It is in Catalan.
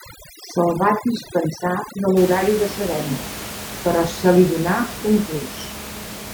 Se'l va dispensar de l'horari de sereno, però se li donà un plus.